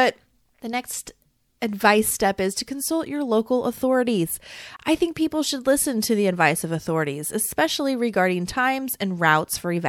the next advice step is to consult your local authorities. I think people should listen to the advice of authorities, especially regarding times and routes for